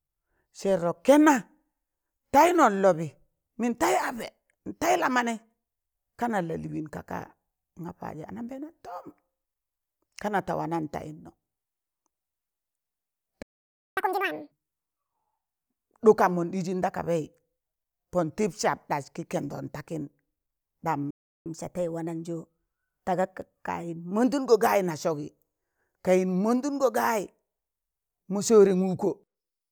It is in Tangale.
sẹrrọ kẹnna taịnọ n lọbị mịn taị apẹ, n taị la manẹị kana lalịịn naka? nga paaz anambẹẹntọm kana ta wanan tayịn nọ ta kụmjịn wam ɗụkam mọn ɗịzịn da kabẹị, pon tịb sam ɗas kị kẹndọn takịn, ɗan sataịzẹ wa nan sọ? tagaa kayịm mọndụngọ gayị na sọgi kayim mondungo gayi mosore n wụkkọ,